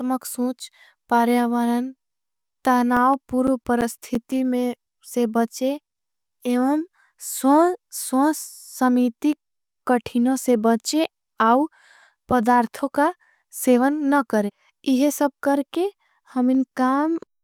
सूच। परेवरन तनाव पुरु परस्थिति में से बचे एवं स्वस्थ समीतिक। कठिनों से बचे आव पदार्थों का सेवन न करे इहे सब करके। हम इन काम